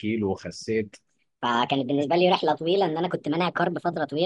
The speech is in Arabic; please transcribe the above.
كيلو وخسيت فكانت بالنسبة لي رحلة طويلة إن أنا كنت مانع كارب فترة طويلة